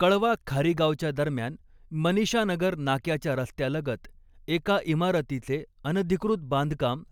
कळवा खारीगावच्या दरम्यान मनीषानगर नाक्याच्या रस्त्यालगत एका इमारतीचे अनधिकृत बांधकाम